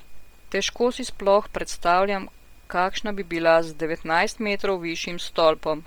Težko si sploh predstavljam, kakšna bi bila z devetnajst metrov višjim stolpom.